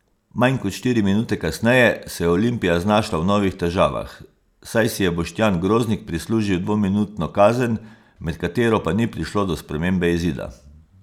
Manj kot štiri minute kasneje se je Olimpija znašla v novih težavah, saj si je Boštjan Groznik prislužil dvominutno kazen, med katero pa ni prišlo do spremembe izida.